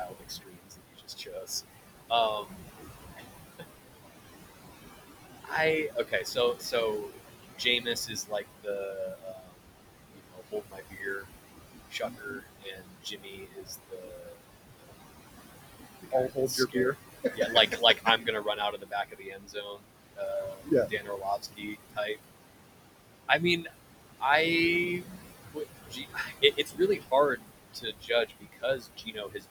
extremes that you just chose. Um, I okay, so so Jameis is like the um, you know hold my beer chucker, mm-hmm. and Jimmy is the um, the oh, guy. I'll hold your scared. beer. yeah, like like I'm gonna run out of the back of the end zone. Uh, yeah. Dan Orlovsky type. I mean, I put G. It, it's really hard to judge because Geno has